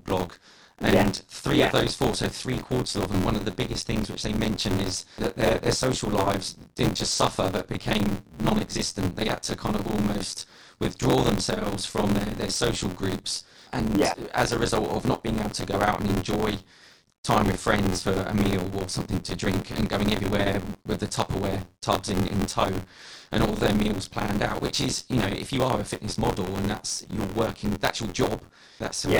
blog? And yeah. three of those four, so three quarters of them, one of the biggest things which they mention is that their, their social lives didn't just suffer but became non existent. They had to kind of almost withdraw themselves from their, their social groups. And as a result of not being able to go out and enjoy time with friends for a meal or something to drink and going everywhere with the Tupperware tubs in, in tow and all their meals planned out, which is, you know, if you are a fitness model and that's your working, that's your job, that's yeah.